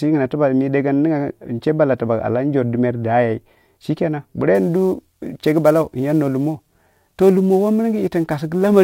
singna tubbag mi daga nchebala tibbag a lam jordu mere dayei chikeney bure ndu chegu balau nyannuwa. Nyannuwe lummo toh lummo woo migu yirtun kasgu